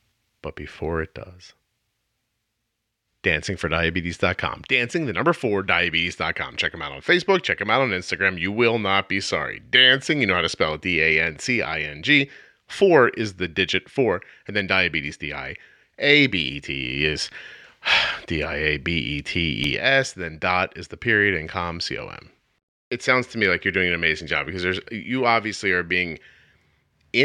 But before it does, dancingfordiabetes.com. Dancing, the number four, diabetes.com. Check them out on Facebook, check them out on Instagram. You will not be sorry. Dancing, you know how to spell it D A N C I N G. Four is the digit four, and then diabetes, D I A B E T E is D I A B E T E S, then dot is the period, and com, C O M. It sounds to me like you're doing an amazing job because there's you obviously are being